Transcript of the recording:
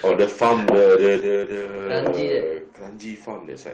oh the farm the the the kranji farm that side